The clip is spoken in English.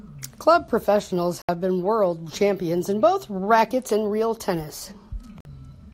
Club professionals have been world champions in both racquets and real tennis.